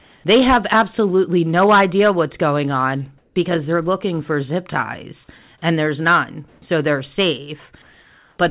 they have absolutely no idea what's going on because they're looking for zip ties and there's none. So they're safe. But